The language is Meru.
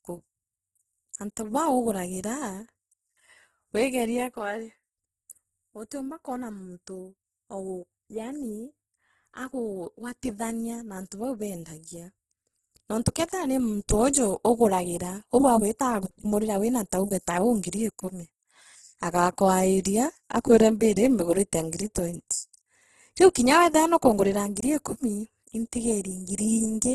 antu baa uguragira wigena kwari utiumba kwona muntu oogu yaani aguu ugwatithania naantu bau beendagia. nontu kethia ni muntuju uguragira uu ugwita aagutumurira wina tau tuge ngiri ikumu agakwairia akwire mbale ii migurite ngiri twenti riu kinga weethiwa nukungurira aa ngiri ikumi ii ntigerie ngiri ingi